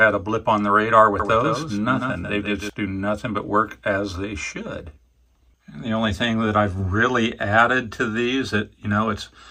had a blip on the radar with those. Nothing. They just do nothing but work as they should. And the only thing that I've really added to these that, you know, it's